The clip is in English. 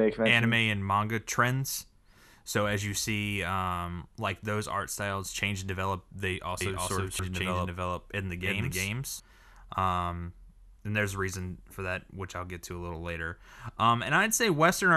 convention? anime and manga trends. So as you see, um, like those art styles change and develop, they also sort of change and develop in the games. Um, and there's a reason for that, which I'll get to a little later. Um, and I'd say Western